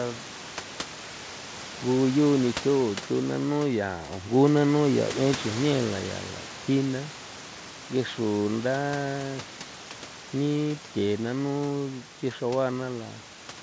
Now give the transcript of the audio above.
jngu yu nithu thu nanu ya jngu nanu ya be'en chujnia la ya la kin na ngexru nda jni the nanu thi xraba na la